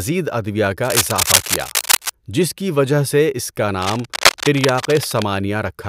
مزید ادویہ کا اِضافہ کیا جس کی وجہ سے اِس کا نام تریاقِ ثمانیہ رکھا